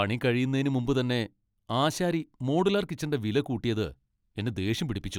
പണി കഴിയുന്നേന് മുമ്പുതന്നെ ആശാരി മോഡുലാർ കിച്ചന്റെ വില കൂട്ടിയത് എന്നെ ദേഷ്യം പിടിപ്പിച്ചു.